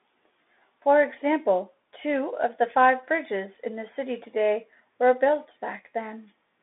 For example, two of the five bridges in the city today were built back then.